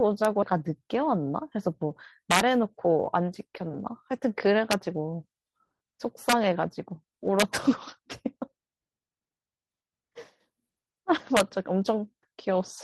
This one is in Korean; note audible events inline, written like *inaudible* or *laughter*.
오자고 제가 늦게 왔나? 해서 뭐, 말해놓고 안 지켰나? 하여튼 그래가지고, 속상해가지고, 울었던 *laughs* 것 같아요. *laughs* 맞죠? 엄청 귀여웠어요.